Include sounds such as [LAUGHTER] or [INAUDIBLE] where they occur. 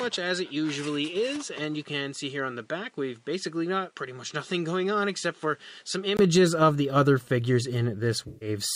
much as it usually is, and you can see here on the back, we've basically got pretty much [LAUGHS] nothing going on except for some images of the other figures in this wave.